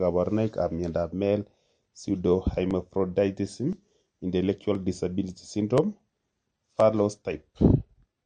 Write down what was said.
kaborunoikap miondop male pseudohermaphroditism intellectual disability syndrome, verloes type?